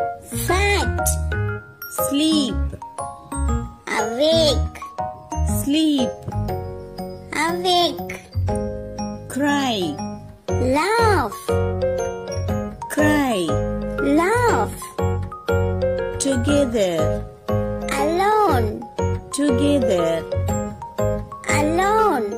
fat sleep awake Sleep. Awake. Cry. Laugh. Cry. Laugh. Together. Alone. Together. Alone.